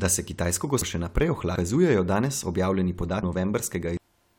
Da se kitajsko še naprej ohlaja, dokazujejo danes objavljeni podatki novembrskega